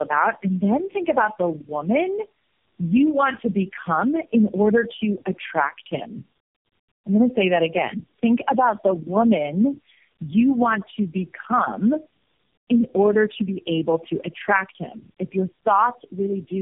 about. And then think about the woman you want to become in order to attract him. I'm going to say that again. Think about the woman you want to become in order to be able to attract him if your thoughts really do